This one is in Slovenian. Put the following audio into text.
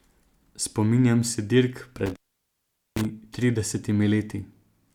Spominjam se dirk pred tridesetimi leti.